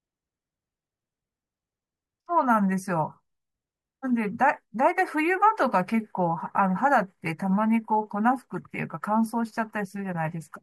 そうなんですよ。なんで、だ、だいたい冬場とか結構、はあの、肌ってたまにこう、粉吹くっていうか乾燥しちゃったりするじゃないですか。